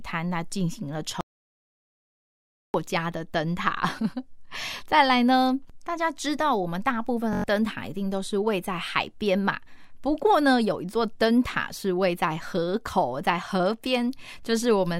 滩，那进行了重家的灯塔。再来呢，大家知道我们大部分灯塔一定都是位在海边嘛。不过呢，有一座灯塔是位在河口，在河边，就是我们